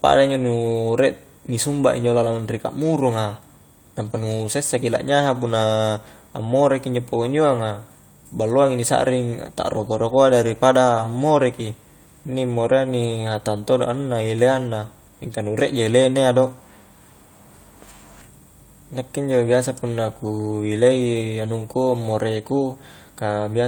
injo nu riek ni sumba injo lalang ri kakmurunga nampa nu sessa ki la'nyaha punna ammore ki injo pakunjoang a balloang i ni sakring ta'roko-rokoa daripada ammore ki inni morea inni hatang todo anunna ileang na mingka nu riek ja ile na iya do nakke injo biasa punna ku ilei anungku more ku ka biasa